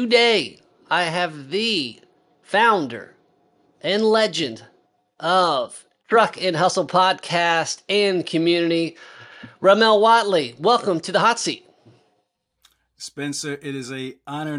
Today, I have the founder and legend of Truck and Hustle Podcast and Community, Rahmel Wattley. Welcome to the Hot Seat. Spencer, it is a honor and